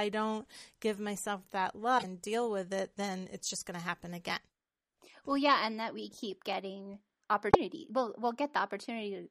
I don't give myself that love and deal with it, then it's just going to happen again. Well, yeah, and that we keep getting opportunity. We'll we'll get the opportunity